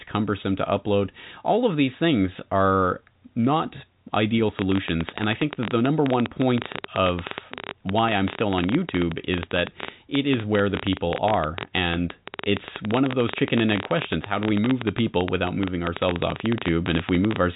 cumbersome to upload. All of these things are not ideal solutions, and I think that the number one point of why I'm still on YouTube is that it is where the people are, and it's one of those chicken and egg questions. How do we move the people without moving ourselves off YouTube? And if we move